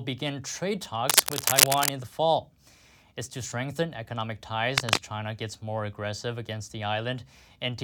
begin trade talks with Taiwan in the fall. It's to strengthen economic ties as China gets more aggressive against the island.